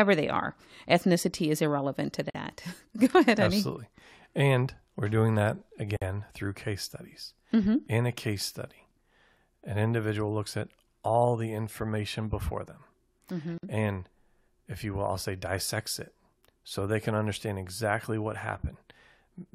they are. Ethnicity is irrelevant to that. Go ahead, honey. Absolutely. And we're doing that again through case studies. Mm-hmm. In a case study, an individual looks at all the information before them. Mm-hmm. And if you will, I'll say dissects it so they can understand exactly what happened